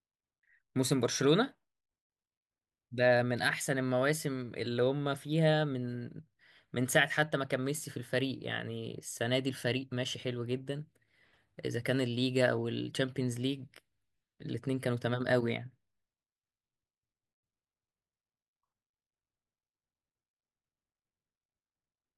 موسم برشلونه ده من احسن المواسم اللي هم فيها من من ساعه حتى ما كان ميسي في الفريق يعني السنه دي الفريق ماشي حلو جدا اذا كان الليجا او الشامبيونز ليج الاتنين كانوا تمام قوي يعني